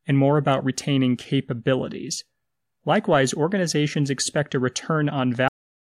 and more about retaining capabilities. Likewise, organizations expect a return on value